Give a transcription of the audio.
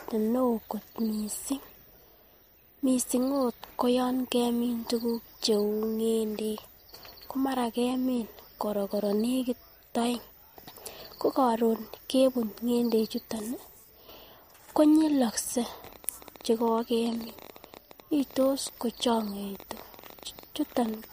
neoo kot missing, missing it ko yon kemin tuguk cheu ng'endek ko mara kemin korokoro nekit oeng ko koron kebut ng'endek chuton ih konyilokse chekokemin iytos kochongoitu chuton